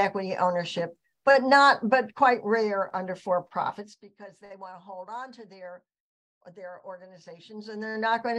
equity ownership, but not, but quite rare under for profits because they want to hold on to their their organizations and they're not going to